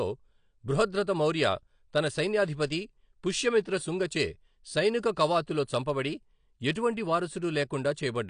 బృహద్రథ మౌర్య తన సైన్యాధిపతి పుష్యమిత్ర శుంగచే సైనిక కవాతులో చంపబడి, ఎటువంటి వారసుడు లేకుండా చేయబడ్డాడు.